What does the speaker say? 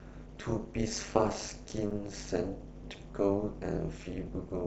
Skin Ceuticals and Fibogel